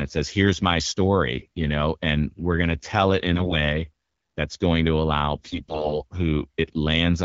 that says, here's my story, you know, and we're going to tell it in a way that's going to allow people who it lands